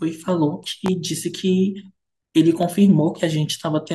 e falou que disse que ele confirmou que a gente estava tendo